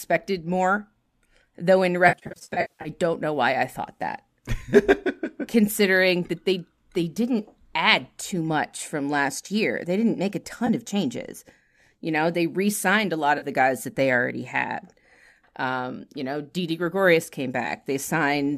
expected more, though. In retrospect, I don't know why I thought that, considering that they they didn't add too much from last year. They didn't make a ton of changes. You know, they re-signed a lot the guys that they already had. Um, you know, Didi Gregorius came back. They signed